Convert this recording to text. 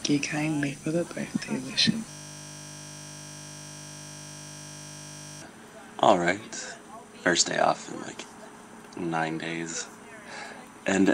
you kindly for the birthday wishes. alright. First day off in like nine days. And